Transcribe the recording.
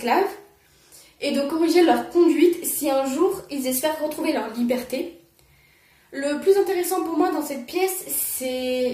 esclaves, et de corriger leur conduite si un jour ils espèrent retrouver leur liberté. Le plus intéressant pour moi dans cette pièce, c'est